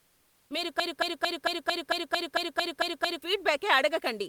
మీరు ఫీడ్బ్యాకే అడగకండి.